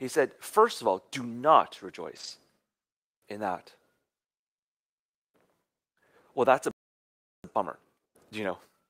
He said, first of all, do not rejoice in that. Well, that's a bummer you know?